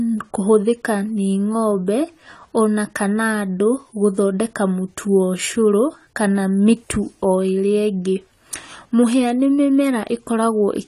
kũhũthĩka nĩ ngombe o na kana andũ gũthondeka mũtu wa ũcoro kana mĩtu o ĩrĩa ĩngĩ. Mũhĩa nĩ mũmera